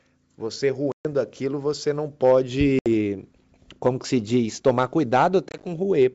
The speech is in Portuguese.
você ruendo aquilo, você não pode, como que se diz, tomar cuidado até com ruê,